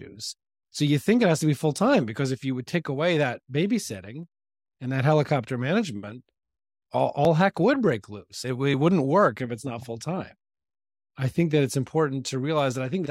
issues. So, you think it has to be full time because if you would take away that babysitting and that helicopter management, all, all heck would break loose. It, it wouldn't work if it's not full time. I think that it's important to realize that I think